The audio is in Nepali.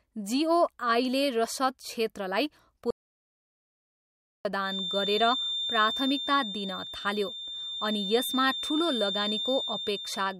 जिओआईले रसद क्षेत्रलाई प्रदान गरेर प्राथमिकता दिन थाल्यो अनि यसमा ठुलो लगानीको अपेक्षा